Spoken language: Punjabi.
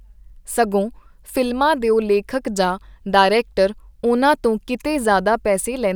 ਸਗੋਂ ਫ਼ਿਲਮਾਂ ਦਿਓ ਲੇਖਕ ਜਾਂ ਡਾਇਰੈਕਟਰ ਉਹਨਾਂ ਤੋਂ ਕੀਤੇ ਜ਼ਿਆਦਾ ਪੈਸੇ